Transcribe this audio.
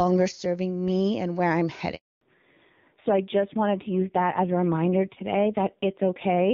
longer serving me and where I'm heading. So I just wanted to use that as a reminder today that it's okay